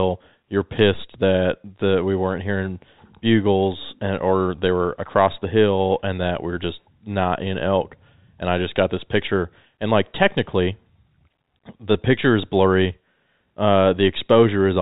hill. You're pissed that that we weren't hearing bugles and or they were across the hill and that we we're just not in elk. And I just got this picture and like technically, the picture is blurry, uh, the exposure is